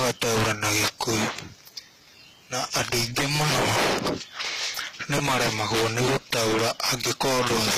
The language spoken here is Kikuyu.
agataũra na gĩkũyũ, na andũ aingĩ mũno nĩ maremagwo nĩ gũtaũra angĩkorwo